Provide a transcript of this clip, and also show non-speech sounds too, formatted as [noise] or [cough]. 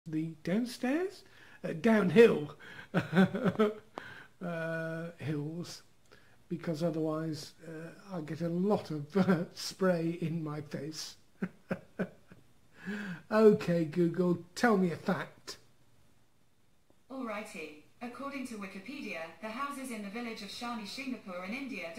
the downstairs, uh, downhill [laughs] uh, hills, because otherwise uh, I get a lot of [laughs] spray in my face. okay, Google, tell me a fact writing. According to Wikipedia, the houses in the village of Shani Shingnapur in India